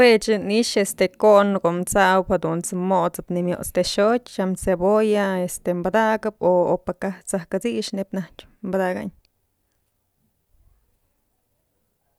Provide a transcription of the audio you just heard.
Juech ni'ixë este kon në ko'o t'sab jadunt's mot'sëp nimyot's tëxötyë tyam cebolla, este badakëp o pë kaj t'saj kat'six neyb naj padakayn.